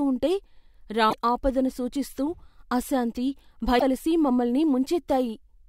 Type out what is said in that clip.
ఉంటే, ఆపదను సూచిస్తూ అశాంతి, కలిసి మమ్మల్ని ముంచెత్తాయి.